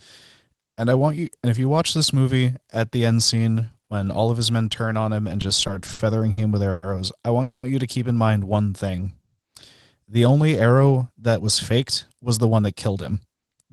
And I want you, and if you watch this movie at the end scene when all of his men turn on him and just start feathering him with arrows, I want you to keep in mind one thing. The only arrow that was faked was the one that killed him,